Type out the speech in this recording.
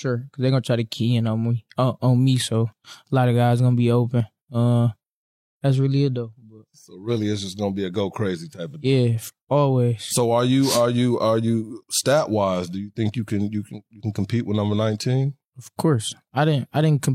sure because they're gonna try to key in on me. Uh, on me, so a lot of guys gonna be open. Uh, that's really it though. But, so really, it's just gonna be a go crazy type of yeah, thing. always. So are you are you are you stat wise? Do you think you can you can you can compete with number nineteen? Of course, I didn't I didn't